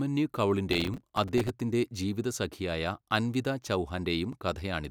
അഭിമന്യു കൗളിൻ്റെയും അദ്ദേഹത്തിൻ്റെ ജീവിതസഖിയായ അൻവിത ചൗഹാൻ്റെയും കഥയാണിത്.